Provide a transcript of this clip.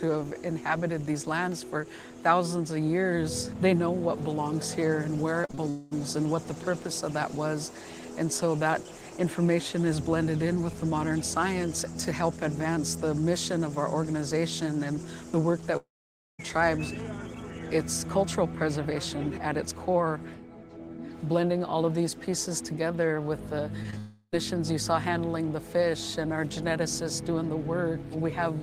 who have inhabited these lands for thousands of years. They know what belongs here and where it belongs and what the purpose of that was. And so that information is blended in with the modern science to help advance the mission of our organization and the work that tribes. It's cultural preservation at its core blending all of these pieces together with the technicians you saw handling the fish and our geneticists doing the work. We have